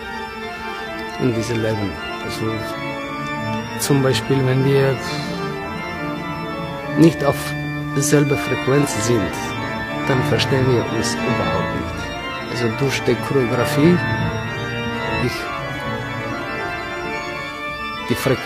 in diesem Leben. Also, zum Beispiel, wenn wir nicht auf selber Frequenz sind, dann verstehen wir uns überhaupt nicht. Also durch die Choreografie ich die Frequenz